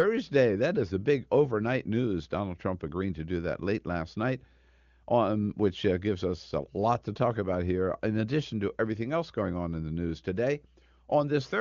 Thursday. That is the big overnight news. Donald Trump agreeing to do that late last night, um, which uh, gives us a lot to talk about here, in addition to everything else going on in the news today. On this